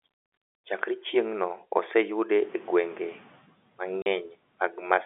Chakre chieng`no oseyude egwenge mang`eny mag